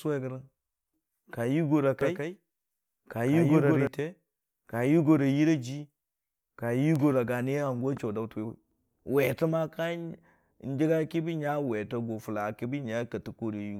rəgəng, ka yʊgora kai, ka yʊgora riite, ka yʊgo ra yiira a jii, ka yʊgora gani hangʊ a chuu daʊtən wi, wete kən, n'jəgga ki, bən nya wetee, a gʊ fʊla ki bən nya kattəkori a